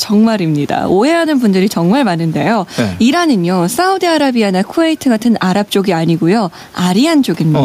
정말입니다. 오해하는 분들이 정말 많은데요. 네. 이란은요, 사우디아라비아나 쿠웨이트 같은 아랍족이 아니고요, 아리안족입니다.